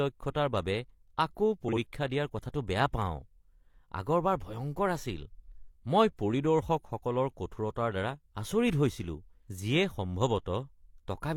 দক্ষতাৰ বাবে আকৌ পৰীক্ষা দিয়াৰ কথাটো বেয়া পাওঁ। আগৰবাৰ ভয়ংকৰ আছিল। মই পৰিদৰ্শকসকলৰ কঠোৰতাৰ দ্বাৰা আচৰিত হৈছিলো যিয়ে সম্ভৱতঃ টকা